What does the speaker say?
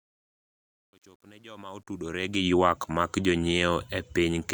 ochopne joma otudore gi ywak mak jonyiewo e piny